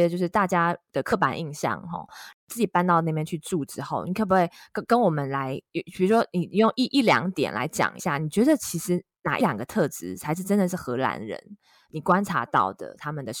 就是大家的刻板印象哈。自己搬到那边去住之后，你可不可以跟跟我们来，比如说你用一一两点来讲下，你觉得其实哪两个特质才是真的是荷兰人？你观察到的他们的